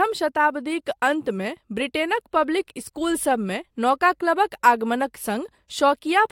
शताब्दीक अन्तमे ब्रिटेनक पब्लिक स्कूलसबमे 'नौका क्लब'क आगमनक सङ्ग शौकिया